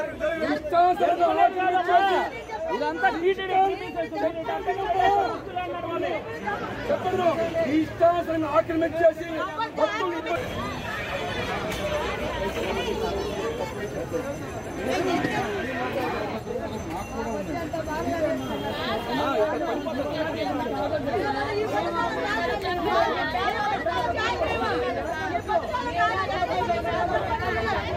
ఇదంతా నీటి చెప్పండి ఈ ఇష్టాసనం ఆక్రమించేసి భక్తులు